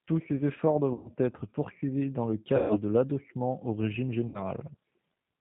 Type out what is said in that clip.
Tous ces efforts devront être poursuivis dans le cadre de l’adossement au régime général.